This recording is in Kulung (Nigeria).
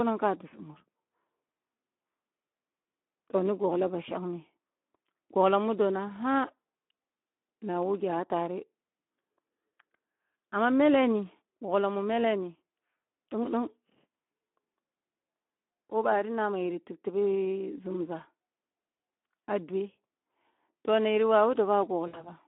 unam ka dusumur, toh ni giglah ba shangme goglah mudo nah an na wugyage tereh, amma meli ni goglah mu mele ni deng deng boh bara na ma yiri tigtebeh nzumza a bwe, toh yiri wawu dobog a gogla ba